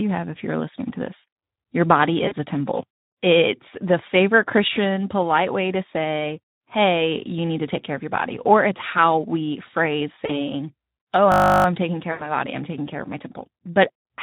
you have if you're listening to this. Your body is a temple. It's the favorite Christian polite way to say, hey, you need to take care of your body. Or it's how we phrase saying, oh, I'm taking care body, I'm taking care of my temple. But